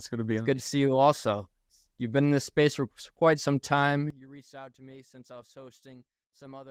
It's good to be. Good to see you. Also, you've been in this space for quite some time. You reached out to me since I was hosting some other